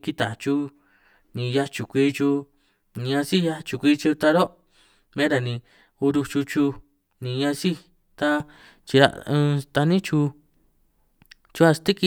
kitàj chuj ni 'hiaj chukwi chuj ni asíj 'hiaj chukwi chuj, ta rô' bé ta ni uruj xuj chuj ni asíj ta chira' an taní chuj, ruhuâ stîkij